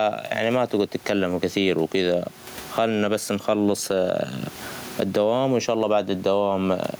يعنى ما تقعد تتكلم كثير وكدا ، خلينا بس نخلص الدوام وإن شاء الله بعد الدوام